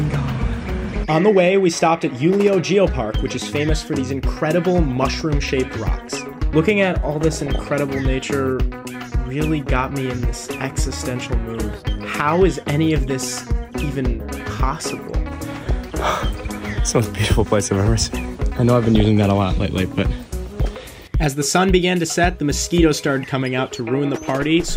god. On the way, we stopped at Yehliu Geopark, which is famous for these incredible mushroom-shaped rocks. Looking at all this incredible nature really got me in this existential mood. How is any of this even possible? it's the most beautiful place I've ever seen. I know I've been using that a lot lately, but. As the sun began to set, the mosquitoes started coming out to ruin the party, so